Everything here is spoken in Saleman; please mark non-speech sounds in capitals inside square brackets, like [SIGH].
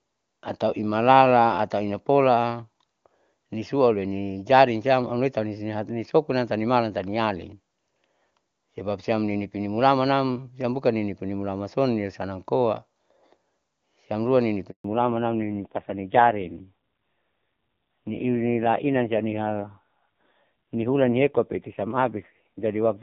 atau imalalan atau inapola nisua loini jarin siam aunenianisokun taunimalan tahuniali sebab siam ninipi mulamanam siam bukan ninipi mulaman son loisanam koa siam ruan ninipimulamanam luinipasan nijarin, [HESITATION] niniui lainansania nihulan niekua siam abis jadi waktu